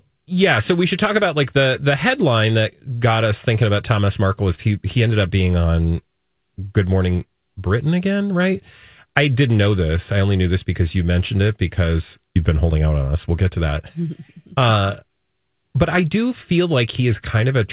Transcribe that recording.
Yeah, so we should talk about like the the headline that got us thinking about Thomas Markle is he he ended up being on Good Morning Britain again, right? I didn't know this. I only knew this because you mentioned it because you've been holding out on us. We'll get to that. uh, but I do feel like he is kind of a